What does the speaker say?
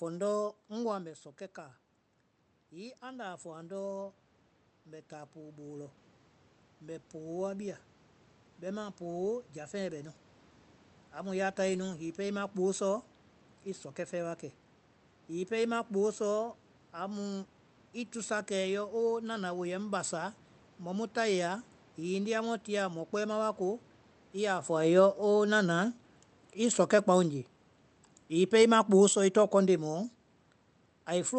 fɔ ŋndɔ ŋ woa mbɛ sɔkɛ káa, hiŋi andaa fɔ andɔ mbɛ táa poo boo lɔ, mbɛ poo wa bia, bɛima poo jafeŋɛ bɛ na, amu ya táae nu hiŋi pɛɛ i ma kpoo sɔ, i sɔkɛ fɛɛ wa kɛ. Hiŋi pɛɛ i ma kpoo sɔɔ amuu i tusa kɛ i yɔ oo nana woɛ ŋ basa, mɔ mu tai ya, hiŋi i niamɔɔ tia mɔ kpɛima wa ko, i ya fɔ a ye yɔ oo nana i sɔkɛ kpao ŋ ye. Hiŋi pɛɛ i ma kpoo sɔ i tɔŋ kɔnde mɔɔ, ai